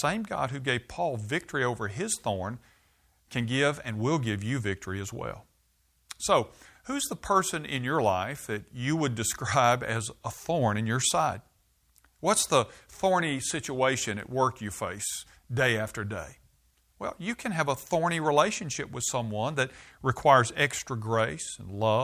same God who gave Paul victory over his thorn can give and will give you victory as well. So, who's the person in your life that you would describe as a thorn in your side? What's the thorny situation at work you face day after day? Well, you can have a thorny relationship with someone that requires extra grace and love